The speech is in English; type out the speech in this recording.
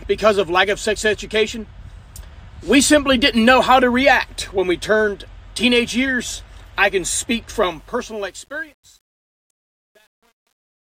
because of lack of sex education, we simply didn't know how to react when we turned teenage years. I can speak from personal experience that when my hormones